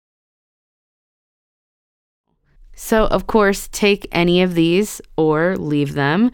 help us make the holidays more intentional. So, of course, take any of these or leave them